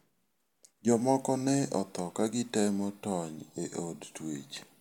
Jomoko ne otho ka gitemo tony e od twech.